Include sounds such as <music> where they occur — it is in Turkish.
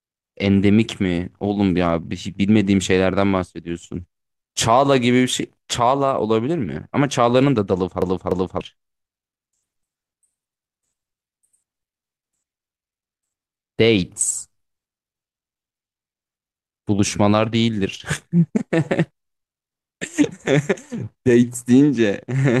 endemik mi? Oğlum ya bir şey- bilmediğim şeylerden bahsediyorsun. Çağla gibi bir şey. Çağla olabilir mi? Ama çağlanın da dalı falan var. Dates. Buluşmalar değildir. <laughs> Dates deyince.